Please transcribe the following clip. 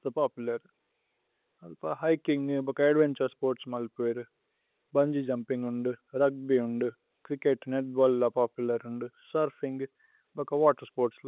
Popular. അല്ഥ hiking ബക adventure sports മല്ലപുവേരു। ഭുന്ഗീ jumping ഉന്ദു, രുഗ്ബ്യ് ഉന്ദു, ച്രിച്കേത് നേത്ബല്ല്ല പോപുലര് ഉന്ദു, സുര്ഫിന്ഗ് ബക വതേര് സ്പോര്ത്സ്ല